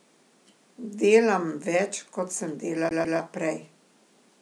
Delam več, kot sem delala prej.